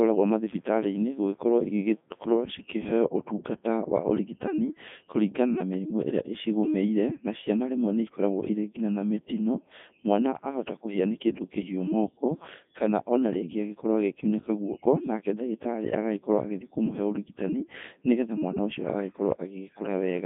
igĩtwaragwo mathibitarĩ-inĩ gũgĩkoro igĩkorwo cikĩheyo ũtungata wa ũrigitani, kũringana na mĩrimũ ĩrĩa ĩcigũmĩire na ciana rĩmwe nĩ ikoragwo irĩ nginya na mĩtino. Mwana ahota kũhĩa nĩ kĩndũ kĩhiũ moko, kana o na rĩngĩ agĩkorwo agĩkiunĩka guoko, nake ndagĩtarĩ agagĩkorwo agĩthiĩ kũmũhe ũrigitani, nĩgetha mwana ũcio agagĩkorwo agĩkũra wega,